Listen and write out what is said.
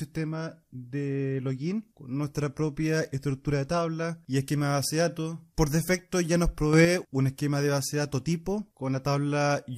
sistema de login con nuestra propia estructura de tabla y esquema de base de datos. Por defecto ya nos provee un esquema de base de datos tipo con la tabla